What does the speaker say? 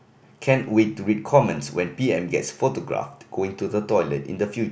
can't wait to read comments when P M gets photographed going to the toilet in the future